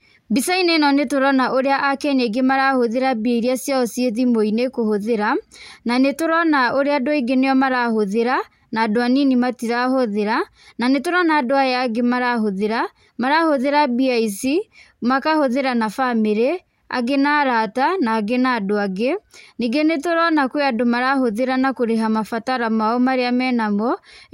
Mbica-inĩ nĩ tũrona ũrĩa a Kenya aingĩ marahũthĩra mbia irĩa ciao ciĩ thimũ-inĩ kũhũthĩra, na nĩ tũrona ũrĩa andũ aingĩ nio marahũthĩra, na andũ anini matirahũthĩra, na nĩ tũrona andũ aya angĩ marahũthĩra, marahũthĩra mbia ici, makahũthĩra na bamĩrĩ, angĩ na arata, na angĩ na andũ angĩ, ningĩ nĩ tũrona kwĩ andũ marahũthĩra na mabatara mao marĩa mangĩ menamo,